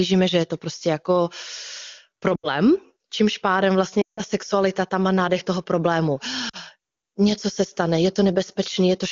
nahlížíme, že je to prostě jako problém, čímž pádem vlastně sexualita tam má nádech toho problému něco se stane, je to nebezpečný, je to